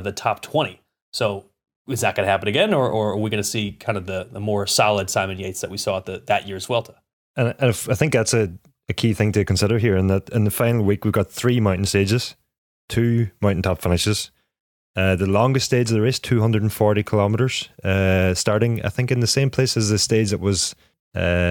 the top 20 so is that going to happen again, or, or are we going to see kind of the, the more solid Simon Yates that we saw at the, that year's Vuelta? And I think that's a, a key thing to consider here. In that, in the final week, we've got three mountain stages, two mountaintop finishes. Uh, the longest stage of the race, 240 kilometers, uh, starting I think in the same place as the stage that was.